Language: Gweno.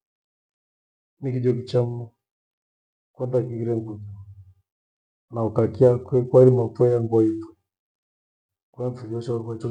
Ni kijo kicha mnu, kwanza kighire nguvu na ukakiya kwairima phoiya ngoi. Kwai mfiri woshe warua